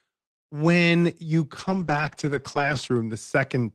When you come back to the classroom the second